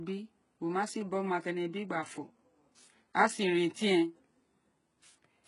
bí mo ma si bí oma tí énè bí gba fó a si rin etin re